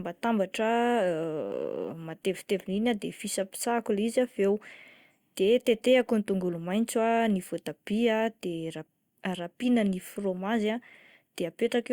mitambatambatra ah matevitevina iny de fisapisahako ilay izy avy eo de tetehiko ny tongolo maintso ah ny voatabia de rapina ny frômazy de apetraka